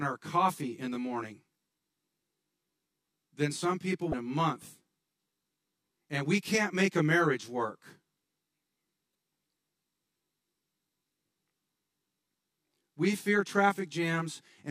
our coffee in the morning than some people a month and we can't make a marriage work. We fear traffic jams and